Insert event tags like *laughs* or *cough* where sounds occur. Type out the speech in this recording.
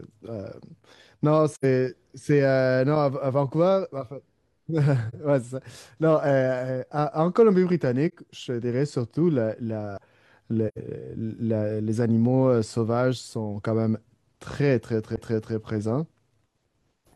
euh, non, c'est. C'est. euh, non, à, à Vancouver. en fait- *laughs* Ouais, c'est ça. Non, euh, euh, à- en Colombie-Britannique, je dirais surtout la, la- le- la- les animaux euh, sauvages sont quand même très, très, très présents.